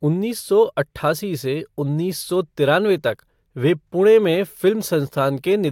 उन्नीस सौ अट्ठासी से उन्नीस सौ तिरानवे तक वे पुणे में फ़िल्म संस्थान के